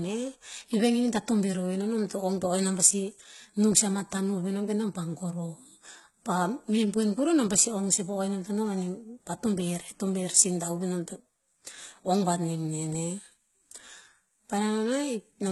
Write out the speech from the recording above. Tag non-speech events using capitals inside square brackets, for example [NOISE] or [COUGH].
bone. Ive gen i hikta tober ovoe non nom to ong poh o eh nom pasi nung sih ama tanuv peh nom ke nom pa goroh. Pa meh boen kuruh nom pasi ong sih po o eh nom to noh bat nem. Pa tober eh, tober sintauv eh nom to ong bat nem nen eh. Paena noh nah [HESITATION] nom